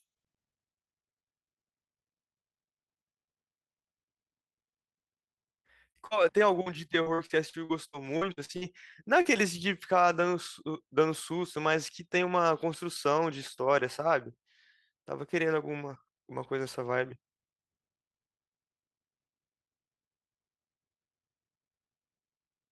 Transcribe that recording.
Qual- tem algum de terror que você assistiu e gostou muito, assim? Não aqueles de ficar dando, su- dando susto, mas que tem uma construção de história, sabe? Tava querendo alguma, alguma coisa nessa vibe.